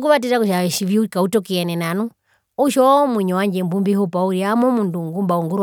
kuvatera kutja vikaute okuyenena nu okutja oomwinyo wandje mbumbihupa uriri owami omundu ngumabungurwa